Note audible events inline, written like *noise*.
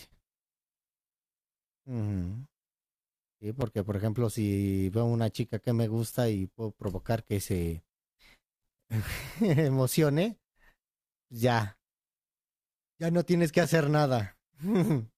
Ujú, Sí, porque por ejemplo, si veo una chica que me gusta y puedo provocar que se *laughs* emocione, ya, ya no tienes que hacer nada. *laughs*